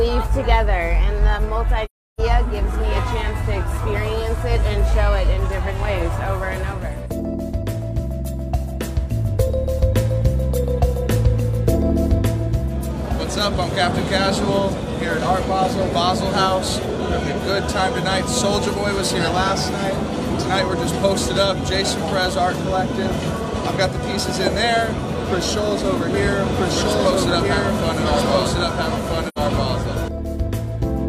weave together, and the multimedia gives me a chance to experience it and show it in different ways over and over. What's up? I'm Captain Casual here at Art Basel, Basel House. Having a good time tonight. Soulja Boy was here last night tonight we're just posted up. Jason Perez Art Collective. I've got the pieces in there. Chris Scholes over here. We're just posted up having fun in our balls.